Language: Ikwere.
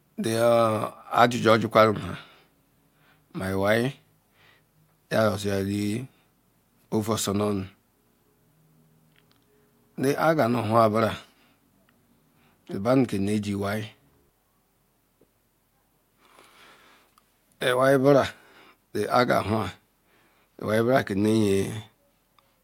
Ajuju ojukwarum mu bah mah iwai obu wu-omah were nah gbakwusu weme but nuh anyi wereh nu omah nu ali-kah wenem wemem kenu si nu